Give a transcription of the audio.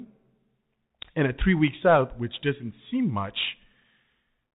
And at three weeks out, which doesn't seem much,